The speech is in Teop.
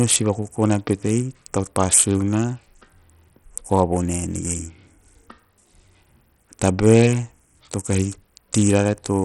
ameosi vakuku na petei, siuna kovo neani ei. Tabea tokei tirara to